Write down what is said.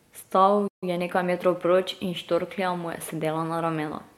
Stal je nekaj metrov proč in štorklja mu je sedela na ramenu.